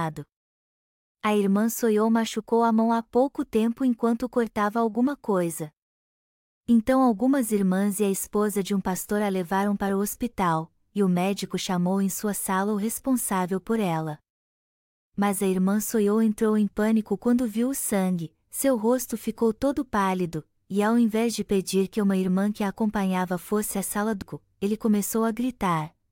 A irmã Soyou machucou a mão há pouco tempo enquanto cortava alguma coisa. Então algumas irmãs e a esposa de um pastor a levaram para o hospital, e o médico chamou em sua sala o responsável por ela. Mas a irmã Soyou entrou em pânico quando viu o sangue, seu rosto ficou todo pálido, e ao invés de pedir que uma irmã que a acompanhava fosse à sala do médico, ele começou a gritar: